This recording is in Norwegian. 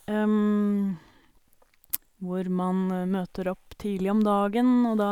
Hvor man møter opp tidlig om dagen, og da